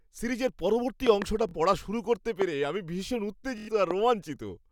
সিরিজের পরবর্তী অংশটা পড়া শুরু করতে পেরে আমি ভীষণ উত্তেজিত আর রোমাঞ্চিত!